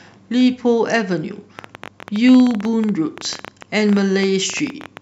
Li Po Avenue Ewe Boon Road and Malay Street